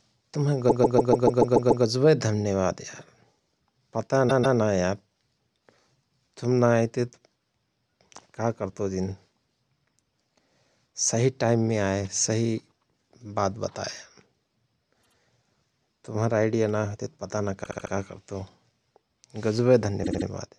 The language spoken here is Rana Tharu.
तुमय गजबय धन्यवाद यार पता ना यार । तुम ना ऐतेत का करतो जिन । सहि टाइममे आए सहि बात बताए । तुमर आईडिया ना हुईतोत पता नाय का करतो । गजबय धन्यवाद!